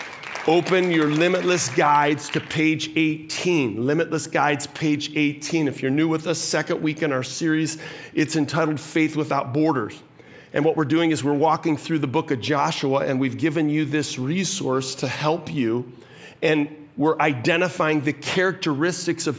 Open your Limitless Guides to page 18. Limitless Guides, page 18. If you're new with us, second week in our series, it's entitled Faith Without Borders. And what we're doing is we're walking through the book of Joshua, and we've given you this resource to help you. And we're identifying the characteristics of